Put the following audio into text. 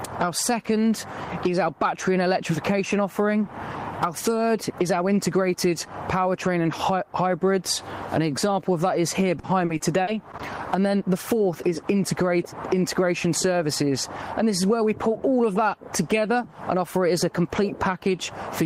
second is our battery and electrification offering. Our third is our integrated powertrain and hy hybrids. An example of that is here behind me today. And then the fourth is integrate integration services. And this is where we pull all of that together and offer it as a complete package for